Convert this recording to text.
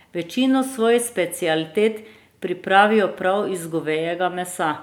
Večino svojih specialitet pripravijo prav iz govejega mesa.